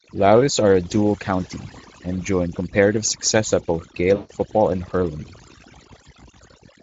Laois are a dual county, enjoying comparative success at both Gaelic football and hurling.